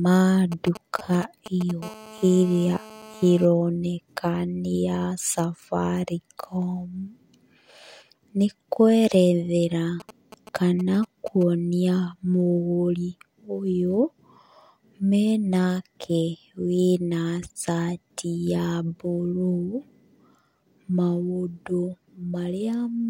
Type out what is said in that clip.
ma nduka ĩyo ĩrĩa ĩroneka nĩ ya Safaricom. Nĩ kwerethera kana kuonia mũgũri ũyũ menake wĩna cati ya mburuu, maũndũ marĩa